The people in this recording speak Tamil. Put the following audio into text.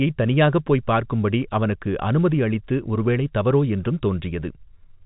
தனியாகப் போய்ப் பார்க்கும்படி அவனுக்கு அனுமதி அளித்து ஒருவேளை தவறோ என்றும் தோன்றியது.